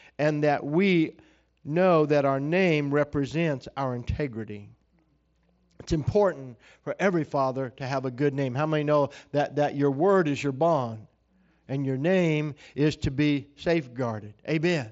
and that we know that our name represents our integrity. It's important for every father to have a good name. How many know that, that your word is your bond? and your name is to be safeguarded. Amen.